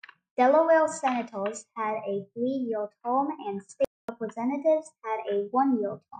Delaware Senators had a three-year term and State Representatives had a one-year